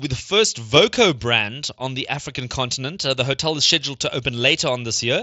be the first Voco brand on the African continent. Uh, the hotel is scheduled to open later on this year.